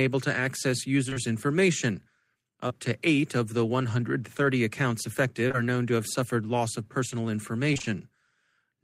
able to access users' information. Up to eight of the 130 accounts affected are known to have suffered loss of personal information.